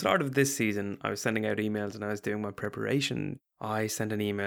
start of this season, I was sending out emails and I was doing my preparation, I sent an email